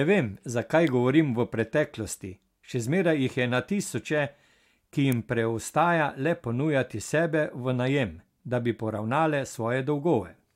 vem, zakaj govorim v preteklosti, še zmeraj jih je na tisoče, ki jim preostaja le ponujati sebe v najem, da bi poravnale svoje dolgove.